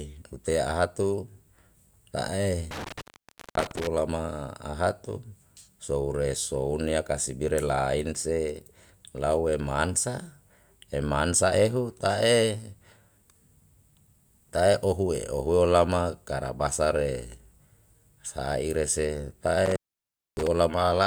ute hatu a e olama a hatu soure soune kasibia re lain se lau e mansa e mansa ehu ta'e tae ohue ohue lama kara basare sa'a ire se ta'e olama